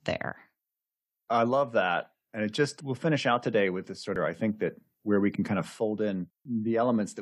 there. I love that. And it just, we'll finish out today with this sort I think, that where we can kind of fold in the elements that